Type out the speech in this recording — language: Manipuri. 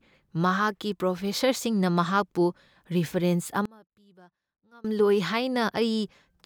ꯃꯍꯥꯛꯀꯤ ꯄ꯭ꯔꯣꯐꯦꯁꯔꯁꯤꯡꯅ ꯃꯍꯥꯛꯄꯨ ꯔꯤꯐꯔꯦꯟꯁ ꯑꯃ ꯄꯤꯕ ꯉꯝꯂꯣꯏ ꯍꯥꯏꯅ ꯑꯩ